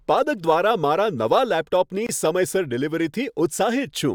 ઉત્પાદક દ્વારા મારા નવા લેપટોપની સમયસર ડિલિવરીથી ઉત્સાહિત છું.